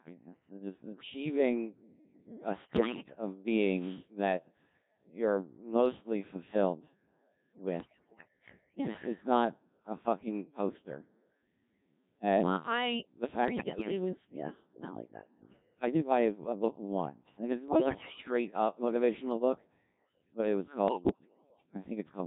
happiness, just achieving a state of being that you're mostly fulfilled with. Yeah. It's, it's not a fucking poster. And well, I the fact previously that these, was yeah not like that. I did buy a, a book once, and it wasn't a straight up motivational book, but it was called I think it's called